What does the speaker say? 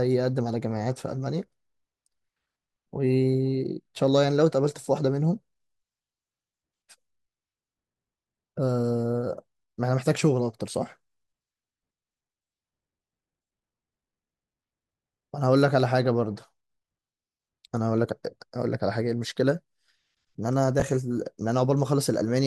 ايه اقدم على جامعات في المانيا وان شاء الله يعني لو اتقابلت في واحده منهم آه ما انا محتاج شغل اكتر صح انا هقول لك على حاجه برضه انا اقول لك اقول لك على حاجه المشكله ان انا داخل ان انا عقبال ما اخلص الالماني